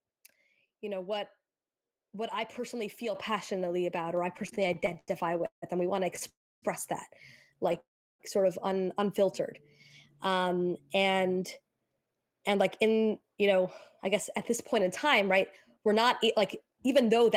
you know what what i personally feel passionately about or i personally identify with and we want to express that like sort of un, unfiltered um, and and like in you know i guess at this point in time right we're not like even though